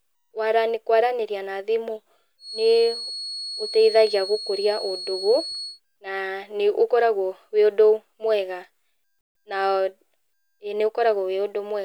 wara kwaranĩria na thimũ nĩ, gũteithagia gũkũria ũndũgũ, nanĩ ũkoragwo wĩ ũndũ mwega, na, ĩ nĩũkoragwo wĩ ũndũ mwega.